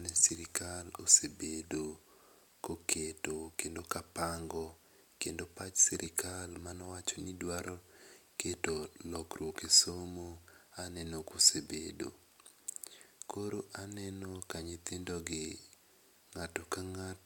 e sirkal osebedo kokelo kendo ka pango kendo pach sirklal mane owacho ni dwa keto lokruok e somo aneno ka osebedo. Koro aneno ka nyithindo gi ng'ato ka ng'ato